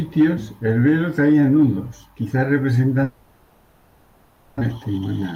sitios el velo traía nudos, quizá representando matrimonial.